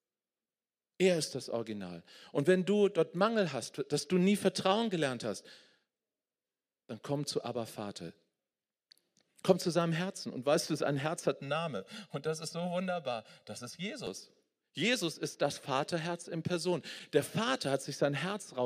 Er ist das Original. Und wenn du dort Mangel hast, dass du nie Vertrauen gelernt hast, dann komm zu Aber Vater. Komm zu seinem Herzen und weißt du, sein Herz hat einen Namen. Und das ist so wunderbar. Das ist Jesus. Jesus ist das Vaterherz in Person. Der Vater hat sich sein Herz